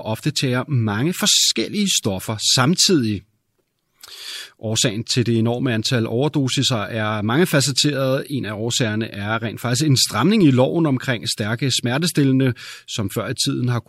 ofte tager mange forskellige stoffer samtidig. Årsagen til det enorme antal overdosiser er mangefacetteret. En af årsagerne er rent faktisk en stramning i loven omkring stærke smertestillende, som før i tiden har